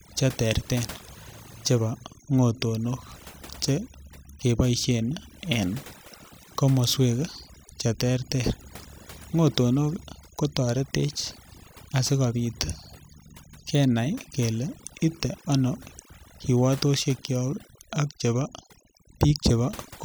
cheterter che bo ng'otonok che keboisien en komoswek cheterter ng'otonok koteretech asikobit kenai kele itee ano kiwatosiekyok ak chebo biik chebo